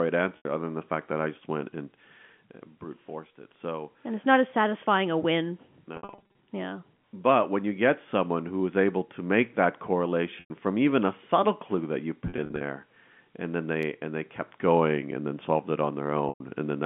right answer other than the fact that I just went and uh, brute forced it. So, and it's not as satisfying a win. No. Yeah. But when you get someone who is able to make that correlation from even a subtle clue that you put in there, and then they and they kept going and then solved it on their own, and then